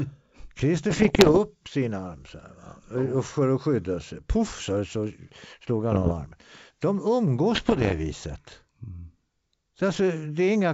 Christer fick ju upp sin arm så här, va? för att skydda sig. Poff så, så slog han av armen. De umgås på det viset. Mm. Alltså, det är inga